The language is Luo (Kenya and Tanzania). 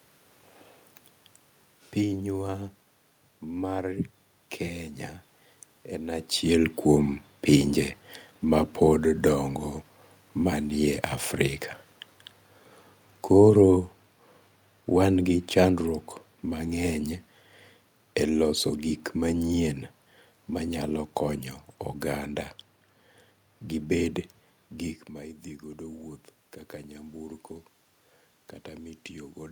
Pinywa mar Kenya en achiel kuom pinje ma pod dongo manie Africa, koro wan gi chandruok mang'eny e loso gik manyien manyalo konyo oganda, gibed gik ma idhigodo wuoth kaka nyamburko kata mitiyogo